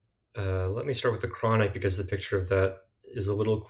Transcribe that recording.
Uh, let me start with the chronic because the picture of that is a little